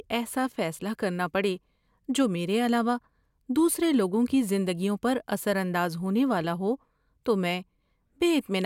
ایسا فیصلہ کرنا پڑے جو میرے علاوہ دوسرے لوگوں کی زندگیوں پر اثر انداز ہونے والا ہو تو میں بے اطمینانی